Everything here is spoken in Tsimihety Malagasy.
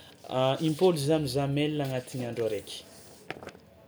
Impôlo za mizaha mail agnatin'ny andro araiky.